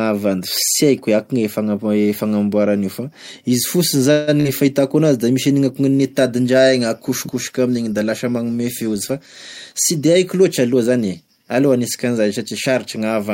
havandy fa sy haiko akogn'aie ny fagn- e fagnamboara an'io fa izy fotsiny zany e fahitako anazy da misy an'igny akonagne tadin-draha igny akosokosoka amin'igny da lasa magnome feo izy fa sy de haiko lôtry aloa zany e, aleo aniasika an'zay satria sarotry gny havandy